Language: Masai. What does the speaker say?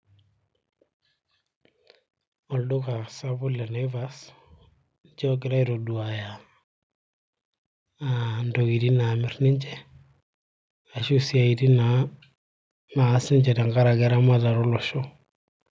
Olduka sapuk le naivas ninche oogira aitoduaya aa intokitin naamirr ninche ashu isiatin naa naas ninche tenkaraki eramatare olosho.